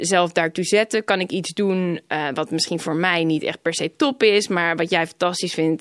daartoe zetten? Kan ik iets doen eh, wat misschien voor mij niet echt per se top is, maar wat jij fantastisch vindt?